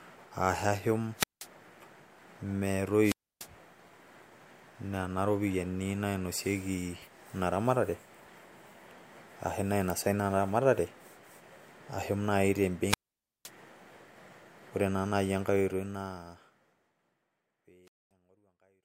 ashu ashu metoisho. nena ropiyiani nainosieki ina ramatare, ashu naaji te ore naa naaji enake otoi naa aingoru enkae